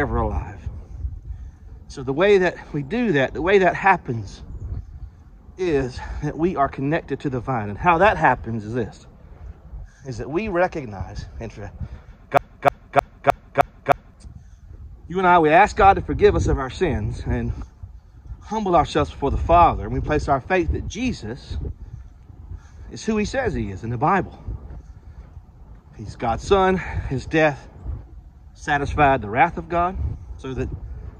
ever alive. So the way that we do that, the way that happens is that we are connected to the vine. And how that happens is this is that we recognize and God's You and I, we ask God to forgive us of our sins and humble ourselves before the Father. And we place our faith that Jesus is who he says he is in the Bible. He's God's son. His death satisfied the wrath of God so that